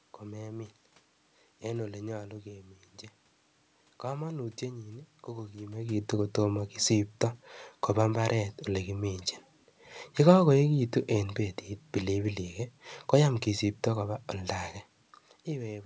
ko memiin, ole nyolu keminchi. Kamanutietnyin ko kimekitu kotomo kisiipto koba imbaaret ole kiminchin, ye kakoechekitu eng betit pilipilik koyam kesipto koba oldo ake, iwe